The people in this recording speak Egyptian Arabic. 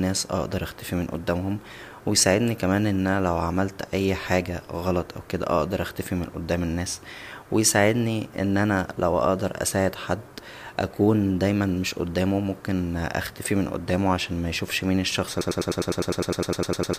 ناس اقدر اختفى من قدامهم و يساعدنى كمان ان انا لو عملت اى حاجه غلط او كدا اقدر اختفى من قدام الناس و يساعدنى ان انا لو اقدر اساعد حد اكون دايما مش قدامه ممكن اختفى من قدامه عشان ميشوفش مين الشخص اللى